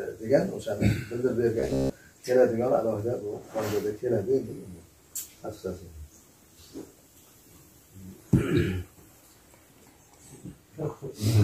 degan o'shani bildirib bergani keladigan alohida bu qoidada keladi endi